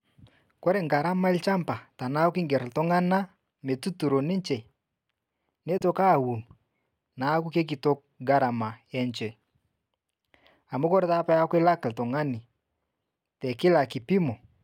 Ore garama olchamba teniaku inger iltunganak metuturo ninche neitoki aaun neaku keikitok garama enye amu ore peaku ilak oltungani te {kila kipimo}